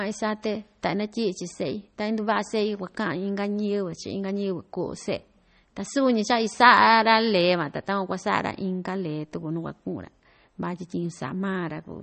van isaté ta inatyi'i‑chi se'i ta induva'a se'i yukuan ka'an inka ñɨvɨ chi inka ñɨvɨ ku'u se'e ta suu‑ñi cha‑isa'a‑ra lee van ta takuan kuasa'a‑ra inka lee tuku nuu kuaku'un‑ra vatyi tyiñu sa'a maa‑ra kuu